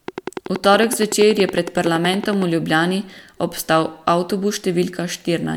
V torek zvečer je pred parlamentom v Ljubljani obstal avtobus številka štirinajst.